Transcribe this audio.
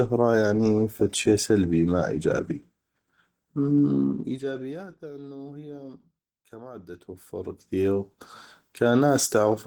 الشهره يعني فدشي سلبي ما ايجابي ايجابياته انو هيه ك ماده توفر كثيغ ك ناس تعغفك